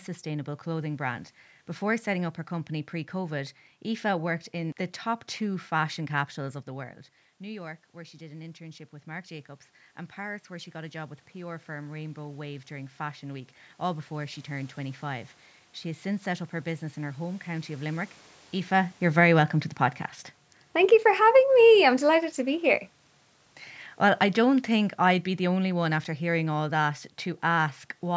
sustainable clothing brand. Before setting up her company pre COVID, Aoife worked in the top two fashion capitals of the world New York, where she did an internship with Marc Jacobs, and Paris, where she got a job with PR firm Rainbow Wave during Fashion Week, all before she turned 25. She has since set up her business in her home county of Limerick. Aoife, you're very welcome to the podcast. Thank you for having me. I'm delighted to be here. Well, I don't think I'd be the only one after hearing all that to ask